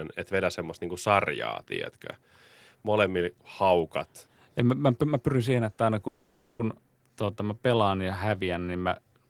että vedä semmoista niin kuin sarjaa, tiedätkö? Molemmille haukat. En, mä, mä, mä pyrin siihen, että aina kun tota, mä pelaan ja häviän, niin mä